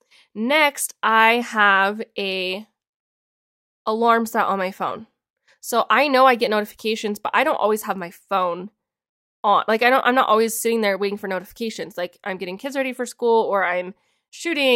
Next, I have a alarm set on my phone. So I know I get notifications, but I don't always have my phone on like i don't i'm not always sitting there waiting for notifications like i'm getting kids ready for school or i'm shooting